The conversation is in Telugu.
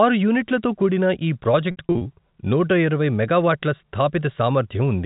ఆరు యూనిట్లతో కూడిన ఈ ప్రాజెక్ట్కు నూట ఇరవై మెగావాట్ల స్థాపిత సామర్థ్యం ఉంది.